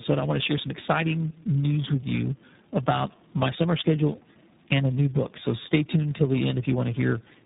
episode, I want to share some exciting news with you about my summer schedule and a new book. So stay tuned till the end if you want to hear